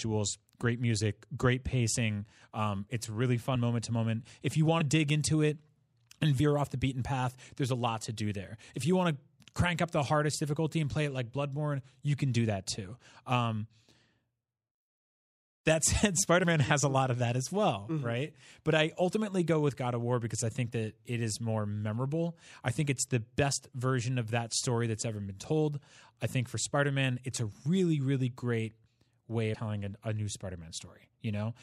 visuals, great music, great pacing. Um, it's really fun moment to moment. If you want to dig into it and veer off the beaten path, there's a lot to do there. If you want to crank up the hardest difficulty and play it like Bloodborne, you can do that too. Um, that said, Spider Man has a lot of that as well, mm-hmm. right? But I ultimately go with God of War because I think that it is more memorable. I think it's the best version of that story that's ever been told. I think for Spider Man, it's a really, really great way of telling a, a new Spider Man story, you know?